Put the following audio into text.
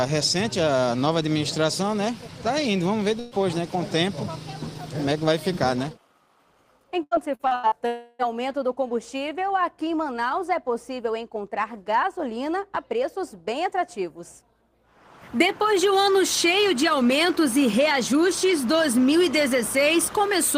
recente a nova administração, né? Tá indo, vamos ver depois, né? Com o tempo, como é que vai ficar, né? Enquanto se fala tanto aumento do combustível, aqui em Manaus é possível encontrar gasolina a preços bem atrativos. Depois de um ano cheio de aumentos e reajustes, 2016 começou